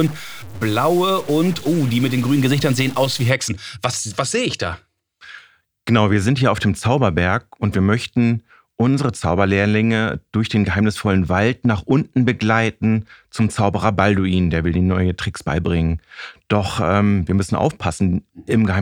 Blaue und, oh, die mit den grünen Gesichtern sehen aus wie Hexen. Was, was sehe ich da? Genau, wir sind hier auf dem Zauberberg und wir möchten unsere Zauberlehrlinge durch den geheimnisvollen Wald nach unten begleiten zum Zauberer Balduin, der will ihnen neue Tricks beibringen. Doch ähm, wir müssen aufpassen, im